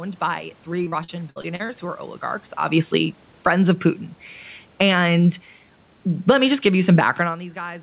by three Russian billionaires who are oligarchs, obviously friends of Putin. And let me just give you some background on these guys